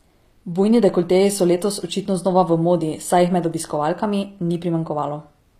Bujni dekolteji so letos očitno znova v modi, saj jih med obiskovalkami ni primanjkovalo.